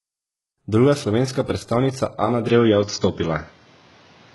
Druga slovenska predstavnica Ana Drev je odstopila.